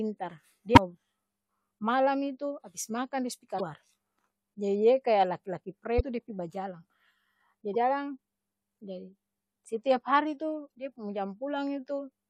pintar, dia kalo malam itu, abis makan dia su pi kaluar, jadi de kaya laki-laki preman bagitu, dia pi bajalang, jadi bajalang deng setiap hati tu, dia pung jam pulang itu,